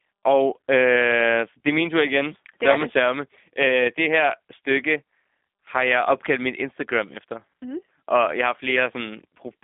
Og øh, det er min tur igen. Det er det. Sørme. Øh, det her stykke har jeg opkaldt min Instagram efter. Mm. Og jeg har flere sådan, pro-